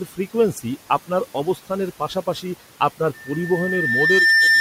frequency আপনার অবস্থানের পাশাপাশি আপনার পরিবহনের মোডের উপর